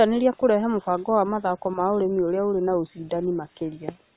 kũrehe mũbango wa mathoko ma ũrĩmi ũrĩ na ũcindani makĩria